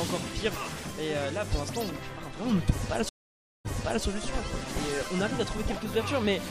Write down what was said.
encore pire. Et là, pour l'instant, on ne trouve pas la solution. Euh, on arrive à trouver quelques ouvertures, mais